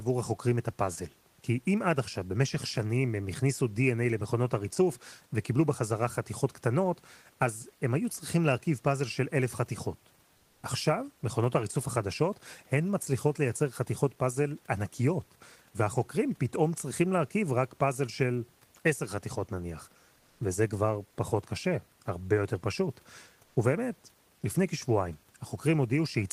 עבור החוקרים את הפאזל. כי אם עד עכשיו, במשך שנים, הם הכניסו DNA למכונות הריצוף וקיבלו בחזרה חתיכות קטנות, אז הם היו צריכים להרכיב פאזל של אלף חתיכות. עכשיו, מכונות הריצוף החדשות, הן מצליחות לייצר חתיכות פאזל ענקיות, והחוקרים פתאום צריכים להרכיב רק פאזל של עשר חתיכות נניח. וזה כבר פחות קשה, הרבה יותר פשוט. ובאמת, לפני כשבועיים, החוקרים הודיעו